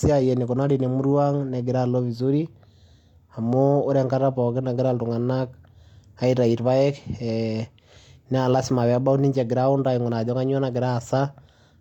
enasiai enikunari temurua ang',negira alo vizuri. Amu ore enkata pookin nagira iltung'anak aitayu irpaek, na lasima pebau ninche ground aing'uraa ajo kanyioo nagira aasa,